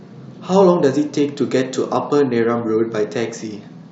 How Long Does IT Take to get to Upper Neram Road By Taxi